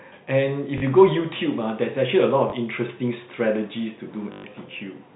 and if you go YouTube ah there's actually a lot of interesting strategies to do M_C_Q